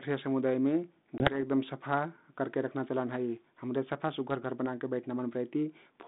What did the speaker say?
कठरिया समुदायमे एकदम सफा करके रख्ना चलन हइ । हम्रे सफ सुग्घर बनाके बैठना मन परैती ।